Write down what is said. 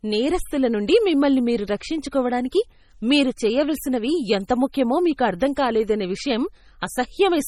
నేరస్థుల నుండి మిమ్మల్ని మీరు రక్షించుకోవడానికి మీరు చెయ్యవలసినవి ఎంత ముఖ్యమో మీకు అర్థం కాలేదనే విషయం అసహ్యమేస్తుంది.